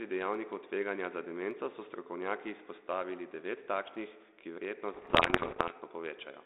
dejavnikov tveganja za demenco so strokovnjaki izpostavili devet takšnih, ki verjetnost zanjo znatno povečajo.